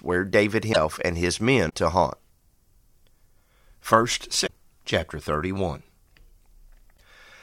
where David himself and his men to haunt. 1 Samuel chapter 31.